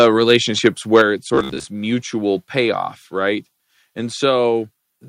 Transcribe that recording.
relationships where it's sort of this mutual payoff, right? And so